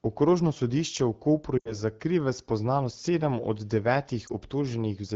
Okrožno sodišče v Kopru za krive spoznalo sedem od devetih obtoženih v